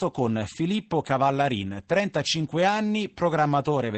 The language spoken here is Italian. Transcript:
con Filippo Cavallarin, 35 anni, programmatore